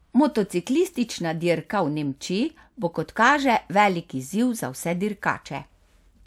Motociklistična dirka v Nemčiji bo kot kaže velik izziv za vse dirkače.